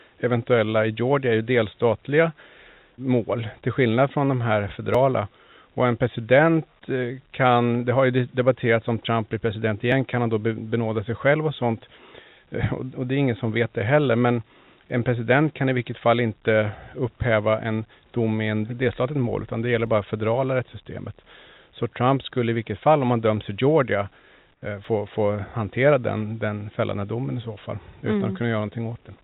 eventuella i Georgia är ju delstatliga mål, till skillnad från de här federala. Och en president eh, kan, det har ju debatterats om Trump blir president igen, kan han då benåda sig själv och sånt? Eh, och det är ingen som vet det heller, men en president kan i vilket fall inte upphäva en dom i en delstat ett mål, utan det gäller bara federala rättssystemet. Så Trump skulle i vilket fall, om han döms i Georgia, eh, få, få hantera den, den fällande domen i så fall, utan mm. att kunna göra någonting åt det